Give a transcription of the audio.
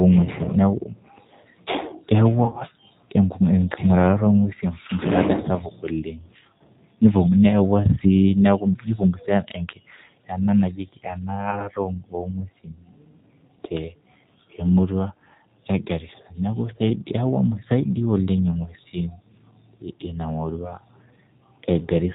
ng'uesin neeku eyau enkinguratoo oo ng'uesin gharama sapuk oleng' neyaua sii neekuu nipungusae eyaratoo oo ng'uesin te murau ee Garissa neeku isidai eyau imasaa kumok oleng' ing'uesin ina murua ee Garissa